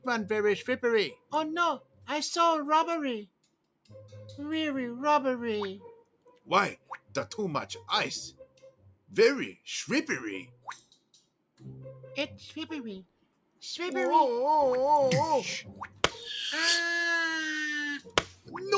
one very shrippery. Oh no, I saw robbery. Very robbery. Why? The too much ice. Very shrippery. It's shrippery. Strawberry. Oh, ah. No!